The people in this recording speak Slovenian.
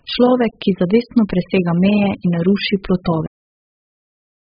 Človek, ki zavestno presega meje in ruši plotove.